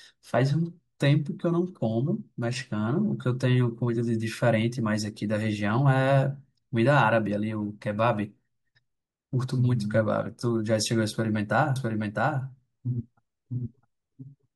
Faz um tempo que eu não como mexicano, o que eu tenho comida de diferente mais aqui da região é comida árabe, ali o kebab. Curto muito kebab. Tu já chegou a experimentar?